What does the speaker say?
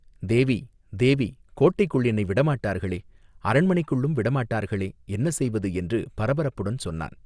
தேவி தேவி கோட்டைக்குள் என்னை விடமாட்டார்களே அரண்மனைக்குள்ளும் விடமாட்டார்களே என்ன செய்வது என்று பரபரப்புடன் சொன்னான்.